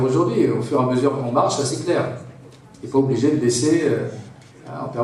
aujourd'hui. Au fur et à mesure qu'on marche, ça s'éclaire. Il n'est pas obligé de laisser hein, en